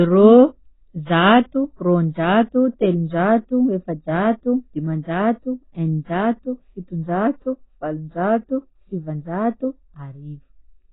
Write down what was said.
zato, roan-jato, telon-jato, efa-jato, diman-jato, enin-jato, fiton-jato, valon-jato, sivan-jato, arivo.